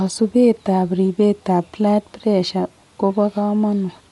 Kosubet ab ribeet ab blood pressure kobo kamanut